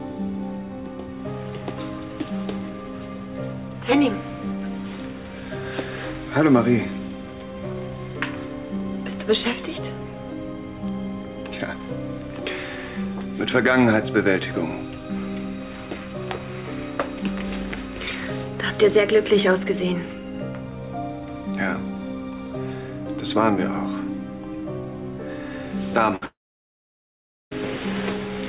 Hallo Marie. Bist du beschäftigt? Tja, mit Vergangenheitsbewältigung. Da habt ihr sehr glücklich ausgesehen. Ja, das waren wir auch. Damals.